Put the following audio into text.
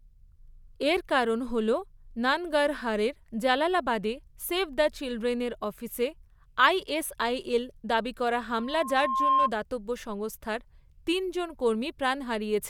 এর কারণ হল নানগারহারের জালালাবাদে সেভ দ্য চিলড্রেন এর অফিসে আইএসআইএল দাবী করা হামলা যার জন্য দাতব্য সংস্থার তিনজন কর্মী প্রাণ হারিয়েছে।